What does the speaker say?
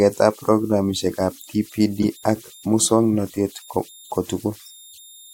Magetab programitab TPD ak muswonotet kotugul